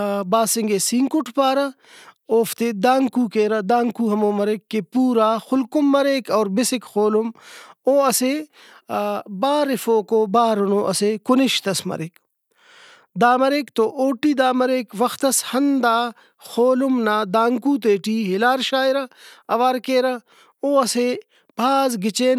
باسنگے سینکُٹ پارہ اوفتے دانکو کیرہ دانکو ہمو مریک کہ پُورا خُلکُن مریک اور بِسک خولم او اسہ بارفوکو بارُنو اسہ کُنشت ئس مریک با مریک تو اوٹی دا مریک وختس ہندا خولم نا دانکو تے ٹی ہلار شاغرہ اوار کیرہ او اسہ بھاز گچینو